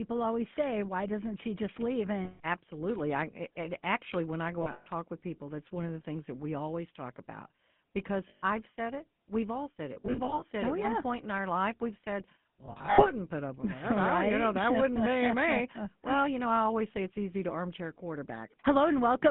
people always say, why doesn't she just leave? And absolutely. I and actually, when I go out and talk with people, that's one of the things that we always talk about because I've said it. We've all said it. We've all said oh, at yeah. one point in our life, we've said, well, I wouldn't put up with that. right? I, you know, that wouldn't be me. well, you know, I always say it's easy to armchair quarterback. Hello and welcome.